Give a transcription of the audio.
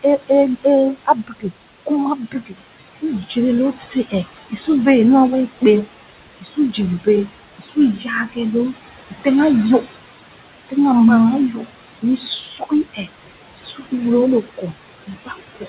eh eh eh abekè kum a beke su yɛrɛ dèdèn ɛɛh i su bee nu a wɛɛ kpè i su zia bee su yaa ghe loo i tèn a yo i tèn maa ayo nu i sor sorgi ɛɛh i su ɔɔ loo lo kɔɔn i gba kwɔ